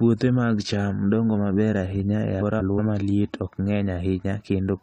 Puothe mag cham dongo maber ahinya e alwora ma liet ok ng'eny ahinya kendo